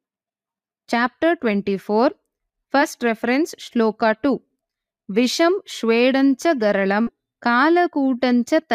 chapter twenty four first reference శ్లోక two విషం శ్వేడంచ గరళం కాలకూటంచ